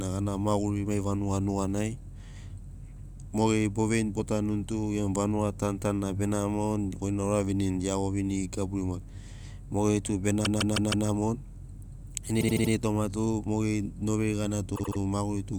bena gana maguri mai vanuga nuganai mogeri bo veini botanuni tu gemu vanuga tanutanuna tu be namoni goi na o uravinirini iago viniri gaburi maki mogeri tu bege namoni goi na o uravinirini iago viniri gaburi maki mogeri tu bege namoni ini toma tu mogeri no veiri gana tu maguri tu